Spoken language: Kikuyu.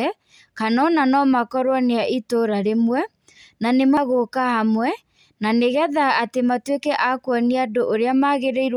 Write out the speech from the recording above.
kana ona no makorwo nĩ a itũra rĩmwe. Na nĩ agũka hamwe na nĩ getha matuĩke akuonia nadũ ũrĩa magĩrĩirwo